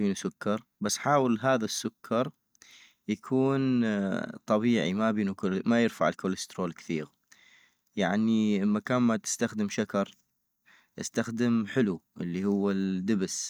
بينو سكر بس حاول هذا السكر يكون طبيعي مابينو كوليست-مايرفع الكوليسترول كثيغ ، يعني بإمكان ما تستخدم شكر استخدم حلو الي هوالدبس